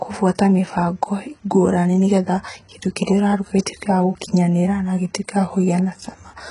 gũbuata mĩbango ngũrani nĩgetha kĩndũ kĩrĩa ũraruga gĩtuĩke wa gũkinyanĩra na gĩtuĩke wakũgĩa na cama.